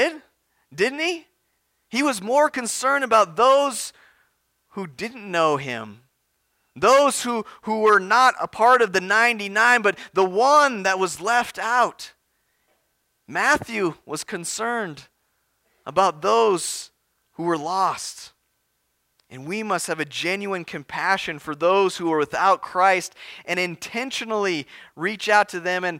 didn't he? He was more concerned about those who didn't know him. Those who, who were not a part of the 99, but the one that was left out. Matthew was concerned about those who were lost. And we must have a genuine compassion for those who are without Christ and intentionally reach out to them. And,